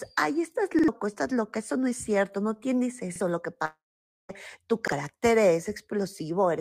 ay, estás loco, estás loca, eso no es cierto, no tienes eso. Lo que pasa tu carácter es explosivo,